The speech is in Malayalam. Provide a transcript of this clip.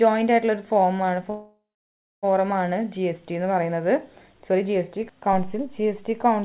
ജോയിൻ്റ് ആയിട്ടുള്ള ഒരു ഫോമാണ് ഫോറമാണ് ജി എസ് ടി എന്ന് പറയുന്നത് sorry G S T council G S T